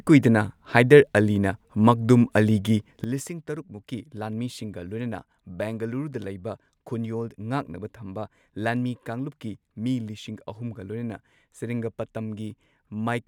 ꯀꯨꯏꯗꯅ ꯍꯥꯏꯗꯔ ꯑꯂꯤꯅ ꯃꯛꯗꯨꯝ ꯑꯂꯤꯒꯤ ꯂꯤꯁꯤꯡ ꯇꯔꯨꯛ ꯃꯨꯛꯀꯤ ꯂꯥꯟꯃꯤꯁꯤꯡꯒ ꯂꯣꯏꯅꯅ ꯕꯦꯡꯒꯂꯨꯔꯨꯗ ꯂꯩꯕ ꯈꯨꯟꯌꯣꯜ ꯉꯥꯛꯅꯕ ꯊꯝꯕ ꯂꯥꯟꯃꯤ ꯀꯥꯡꯂꯨꯞꯀꯤ ꯃꯤ ꯂꯤꯁꯤꯡ ꯑꯍꯨꯝꯒ ꯂꯣꯏꯅꯅ ꯁꯦꯔꯤꯡꯒꯥꯄꯇꯝꯒꯤ ꯃꯥꯏꯀꯩꯗ